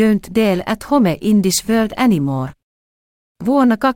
Don't Deal at Home in This World Anymore. Vuonna